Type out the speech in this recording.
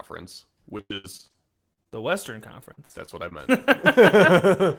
Conference, which is the Western Conference. That's what I meant.